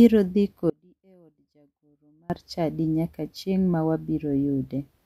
dhi kodi mar chadi nyaka chieng ma wabiro yude.